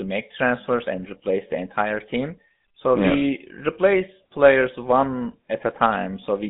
make transfers and replace the entire team. So yeah. we replace players one at a time. So we